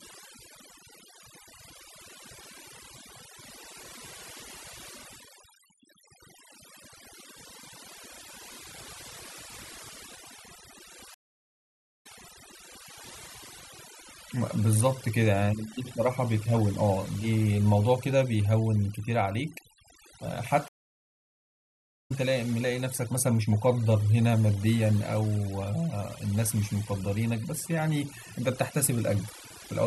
م- بالظبط كده يعني دي بصراحة بتهون اه دي الموضوع كده بيهون كتير عليك حتى انت لا- ملاقي نفسك مثلا مش مقدر هنا ماديا او آه، الناس مش مقدرينك بس يعني انت بتحتسب الاجر في الاول